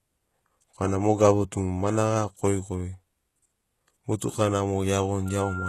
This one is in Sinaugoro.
korana mo gabut u managa korikori motukana mogo ge iagoni ge iagomani o gai tu